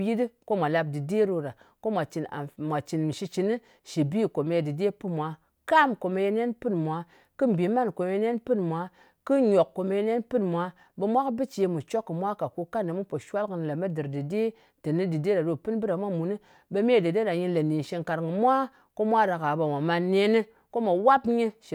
yit ɗɨ, ko mwà làp dɨde ɗo ɗa, ko mwa cɨn amf cɨn shitcɨnɨ shɨ bi kòmèye dɨde pi mwa. Kam kòmèye nen pɨn mwa, kɨ mbìman kòmeye nen pɨn mwa, kɨ nyòk kòmèye nen pɨn mwa, ɓe mwa kɨ bɨ ce mpì cok kɨ mwa ka, ko kanda mu pò shwal kɨnɨ lemet dɨr dɨde, teni dɨde ɗa ɗo pɨn bɨ ɗa mwa mun, ɓe me dɨde ɗa nyɨ lē nɗin shɨngnkarng kɨ mwa, ko mwa ɗak-a ɓe mwà man nenɨ, ko mwà wap nyɨ shɨ